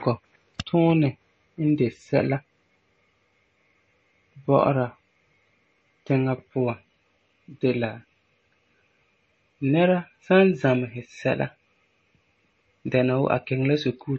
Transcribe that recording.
tuunɛ n de sɛla bɔ'ɔra tiŋa puan de la; nɛra san zamesɛ sɛla dɛna wuu a kiŋɛ la sukuu